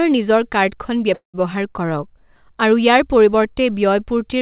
নিজৰ কাৰ্ডখন ব্যৱহাৰ কৰক আৰু ইয়াৰ পৰিৱৰ্তে ব্যয়পূৰ্তিৰ